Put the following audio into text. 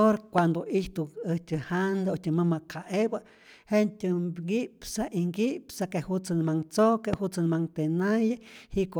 cuando ijtu äjtyä janta äjtyä mama' ka'epä jet'tyä nkipsa y nkipsa que jutzä nä manh tzoke', jutzä nä manh tenaye, jiko'